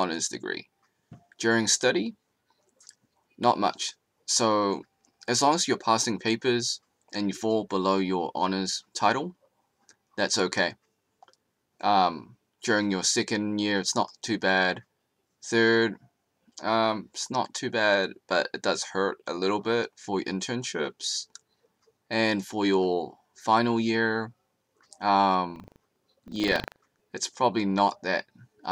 honours degree? During study? Not much. So as long as you're passing papers and you fall below your honours title, that's okay. Um, during your second year it's not too bad. Third, um, it's not too bad but it does hurt a little bit for internships and for your final year. Um, yeah, it's probably not that